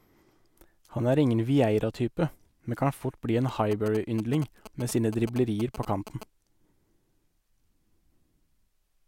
Han er ingen Vieira-type, men kan fort bli en Highbury-yndling med sine driblerier på kanten.